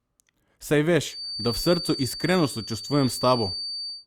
Saj veš, da v srcu iskreno sočustvujem s tabo!